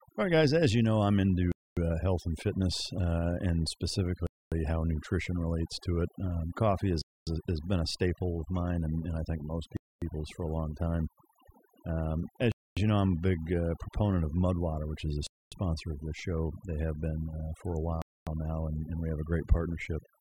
All right, guys. As you know, I'm into uh, health and fitness, uh, and specifically how nutrition relates to it. Um, coffee is a, has been a staple of mine, and, and I think most people's for a long time. Um, as you know, I'm a big uh, proponent of Mudwater, which is a sponsor of this show. They have been uh, for a while now, and, and we have a great partnership.